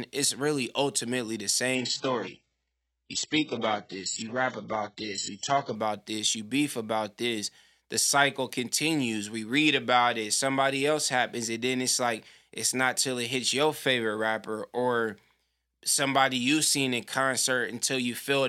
it's really ultimately the same story. You speak about this, you rap about this, you talk about this, you beef about this. The cycle continues. We read about it. Somebody else happens, and then it's like it's not till it hits your favorite rapper or somebody you've seen in concert until you feel